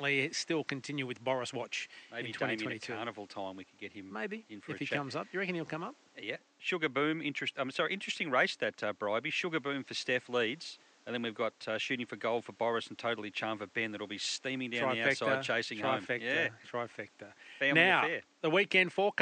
still continue with Boris Watch maybe in 2022. carnival time, we could get him maybe in for if he chat. comes up. You reckon he'll come up? Yeah. Sugar Boom. Interest. I'm um, sorry. Interesting race that uh, Bribie. Sugar Boom for Steph leads. And then we've got uh, shooting for goal for Boris and totally charmed for Ben that'll be steaming down trifecta, the outside chasing trifecta, home. Yeah. Trifecta. Family now, affair. the weekend forecast.